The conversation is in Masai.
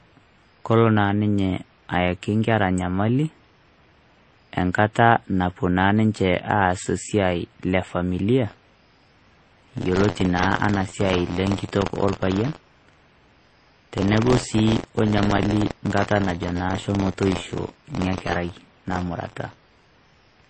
kolo na ninye ayaki nkera nyamali, enkata napuo na ninche aas esiai le familia, yioloti na anaa siai le nkitok orpayian. Teneku si nyamali na nkata najo shomo toisho ina kerai namurata.